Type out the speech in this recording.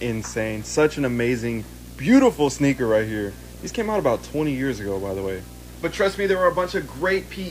insane. Such an amazing, beautiful sneaker right here. These came out about 20 years ago, by the way. But trust me, there were a bunch of great